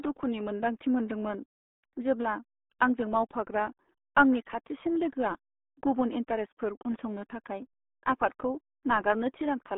दुखुनि मोनदांथि मोनदोंमोन, जेब्ला आंजों मावफाग्रा आंनि खाथिसिन लोगोआ गुबुन इन्टारेस्टफोर उनसंनो थाखाय आफादखौ नागारनो थिरांथा